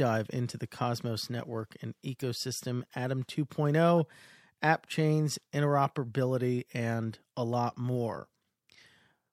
dive into the Cosmos network and ecosystem, Atom 2.0, app chains, interoperability, and a lot more.